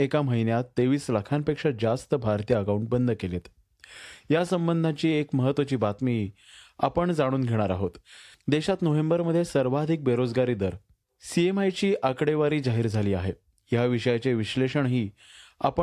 एका महिन्यात तेवीस लाखांपेक्षा जास्त भारतीय अकाउंट बंद केलेत या संबंधाची एक महत्त्वाची बातमी आपण जाणून घेणार आहोत देशात नोव्हेंबरमध्ये सर्वाधिक बेरोजगारी दर सी एम आयची आकडेवारी जाहीर झाली आहे या विषयाचे विश्लेषणही आपण